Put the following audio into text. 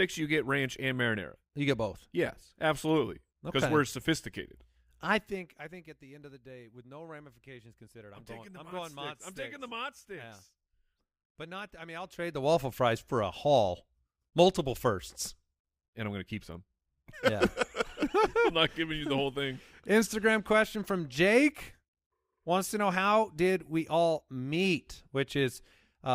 sticks, you get ranch and marinara. You get both. Yes, absolutely. Because okay. we're sophisticated. I think I think at the end of the day, with no ramifications considered, I'm, I'm going. Taking the I'm going mod sticks. I'm taking the mod sticks. Yeah. But not. I mean, I'll trade the waffle fries for a haul, multiple firsts, and I'm going to keep some. Yeah, I'm not giving you the whole thing. Instagram question from Jake wants to know how did we all meet, which is